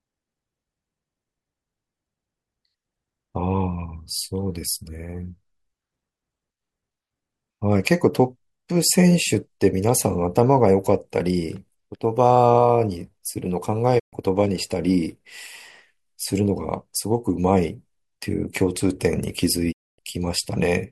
ああ、そうですね。はい。結構トップ選手って皆さん頭が良かったり、言葉にするの、考え言葉にしたり、するのがすごくうまいっていう共通点に気づきましたね。